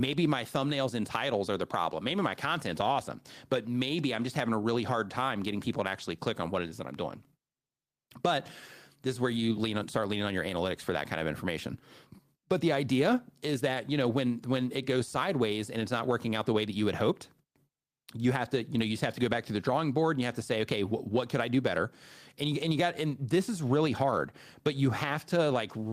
Maybe my thumbnails and titles are the problem. Maybe my content's awesome, but maybe I'm just having a really hard time getting people to actually click on what it is that I'm doing. But this is where you lean on, start leaning on your analytics for that kind of information. But the idea is that you know when when it goes sideways and it's not working out the way that you had hoped, you have to you know you just have to go back to the drawing board and you have to say okay wh- what could i do better and you and you got and this is really hard but you have to like